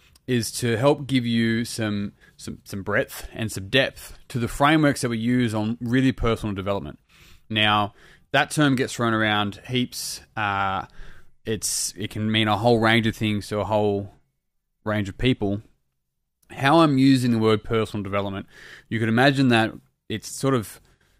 is to help give you some some some breadth and some depth to the frameworks that we use on really personal development. Now, that term gets thrown around heaps. Uh, it's it can mean a whole range of things to a whole range of people. How I'm using the word personal development, you could imagine that it's sort of